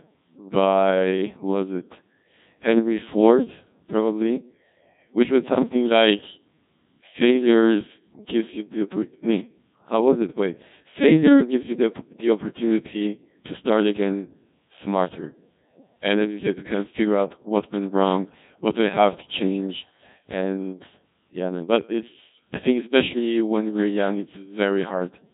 by was it Henry Ford probably, which was something like failures gives you the nee how was it wait failure gives you the the opportunity to start again smarter and as you said to kind of figure out what went wrong what do i have to change and yeah man but it's i think especially when we're young it's very hard